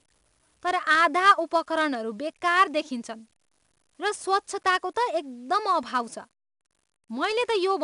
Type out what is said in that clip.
तर आधा उपकरणहरू बेकार देखिन्छन्, र स्वच्छताको त एकदम अभाव छ। मैले त